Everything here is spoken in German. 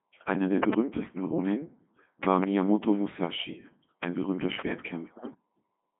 Einer der berühmtesten "Rōnin" war Miyamoto Musashi, ein berühmter Schwertkämpfer.